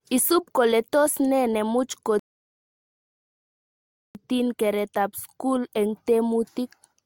Isub kole tos nee nemuch kotin keretab skul eng temutik